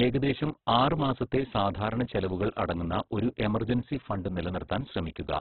ഏകദേശം ആറ് മാസത്തെ സാധാരണ ചെലവുകൾ അടങ്ങുന്ന ഒരു എമർജൻസി ഫണ്ട് നിലനിർത്താൻ ശ്രമിക്കുക.